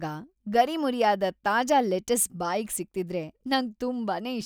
ಗರಿಮುರಿಯಾದ ತಾಜಾ ಲೆಟಿಸ್‌ ಬಾಯಿಗ್ ಸಿಗ್ತಿದ್ರೆ ನಂಗ್‌ ತುಂಬಾನೇ